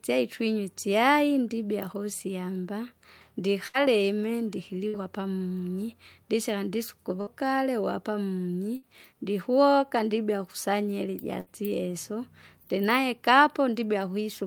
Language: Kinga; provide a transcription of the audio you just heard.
itschai twinywa itschai ndibia kusyamba, ndikalime ndikilikwa pamunyi ndisila ndisuku kuvukale wapamunyi, ndihuoka ndibya kusanyiri ijatsieso ndinae kaap ndibya kuisuka